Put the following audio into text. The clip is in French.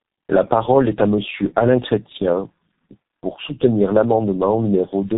La parole est à Monsieur Alain Chrétien, pour soutenir l’amendement numéro deux